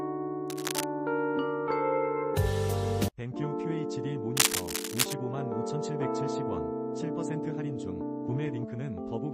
벤큐 QH1 모니터 5 5 5,770원 7% 할인 중 구매 링크는 더보기에